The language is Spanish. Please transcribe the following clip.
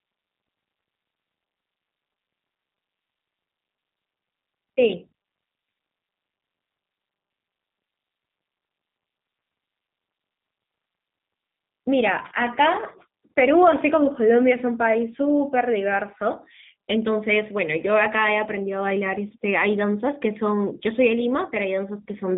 Sí, mira, acá Perú, así como Colombia, es un país súper diverso. Entonces, bueno, yo acá he aprendido a bailar, este, hay danzas que son, yo soy de Lima, pero hay danzas que son